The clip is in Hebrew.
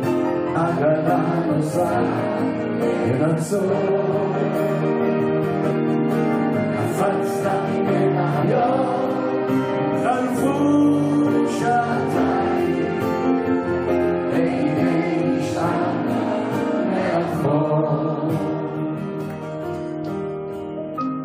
לחזור. קפצת ממנה היום, חלפו שעתיים,